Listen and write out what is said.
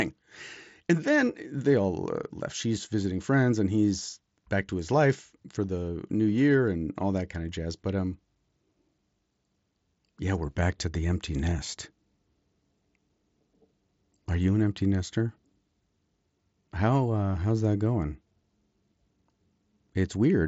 And then they all uh, left. She's visiting friends and he's back to his life for the new year and all that kind of jazz. But, um, yeah, we're back to the empty nest. Are you an empty nester? How, uh, how's that going? It's weird,